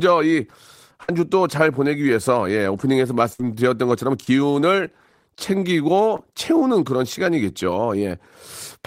저 이 한 주 또 잘 보내기 위해서 예, 오프닝에서 말씀드렸던 것처럼 기운을 챙기고 채우는 그런 시간이겠죠. 예.